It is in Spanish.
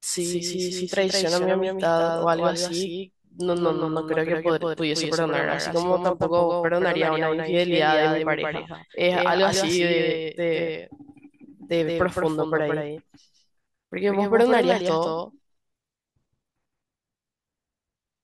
Si, si, si traiciona mi amistad o algo así, no, no, no creo que podr- pudiese perdonar. Así como tampoco perdonaría una infidelidad de mi pareja. Es algo así de, de, de profundo por ahí. Porque vos perdonarías todo.